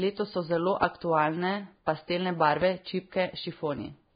Letos so zelo aktualne pastelne barve, čipke, šifoni...